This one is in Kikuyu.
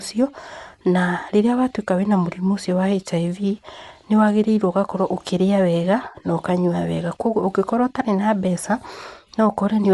ũcio na rĩrĩa watwĩka wĩna mũrimũ ũcio wa HIV nĩ wagĩrĩire gũkorwo ũkĩrĩa wega na ũkanyua wega. Kogwo, ũngĩkorwo ũtarĩ na mbeca no ũkore nĩ